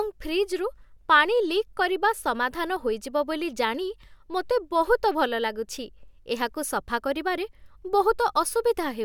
ଏବଂ ଫ୍ରିଜ୍‌ରୁ ପାଣି ଲିକ୍ କରିବା ସମାଧାନ ହୋଇଯିବ ବୋଲି ଜାଣି ମୋତେ ବହୁତ ଭଲ ଲାଗୁଛି, ଏହାକୁ ସଫା କରିବାରେ ବହୁତ ଅସୁବିଧା